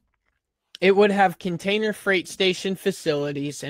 It would have container freight station facilities